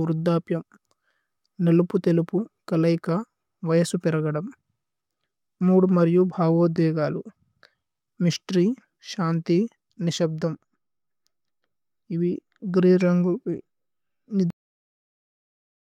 ഉരധാപയം നലലപം തിലപം കലഈകാ വയസം